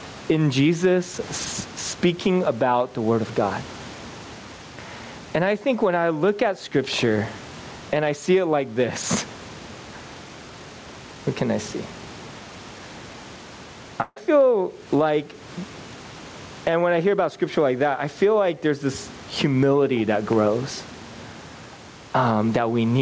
in Jesus speaking about the Word of God? And I think when I look at Scripture and I see it like this, who can I see? I feel like, and when I hear about scripture like that, I feel like there's this humility that grows um, that we